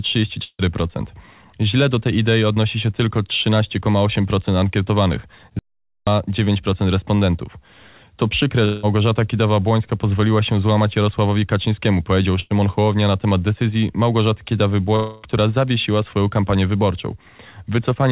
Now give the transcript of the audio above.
34%. Źle do tej idei odnosi się tylko 13,8% ankietowanych. ma 9% respondentów. To przykre, Małgorzata Kidawa-Błońska pozwoliła się złamać Jarosławowi Kaczyńskiemu, powiedział Szymon Hołownia na temat decyzji Małgorzaty Kidawy-Błońskiej, która zawiesiła swoją kampanię wyborczą. Wycofanie